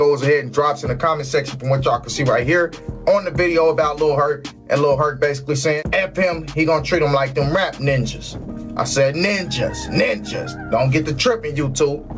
goes ahead and drops in the comment section from what y'all can see right here on the video about Lil Hurk and Lil Hurk basically saying, "F him, he gonna treat him like them rap ninjas." I said, "Ninjas, ninjas, don't get the tripping, YouTube."